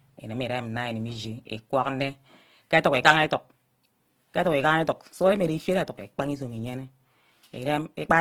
igume-irem nne, ugubu use igwor nne keduck-egaha educk, ke educk igaha educk sushuren mme ifait educk ugbaha aduck uyene, irem